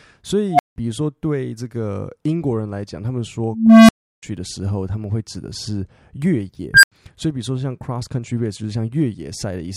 所以，比如说对这个英国人来讲，他们说 的时候，他们会指的是越野。所以，比如说像 cross-country race 就是像越野赛的意